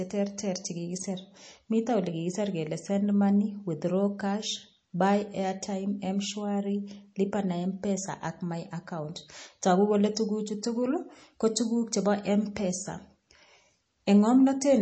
cheterter chekikiser mito ole kiser kele send money withdraw cash buy airtime mshwari lipa na mpesa ak my account toku kole tukuchu tugul ko tukuk chebo mpesa eng' ng'omnotet